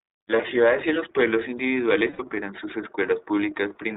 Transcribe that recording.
Las ciudades y los pueblos individuales operan sus escuelas públicas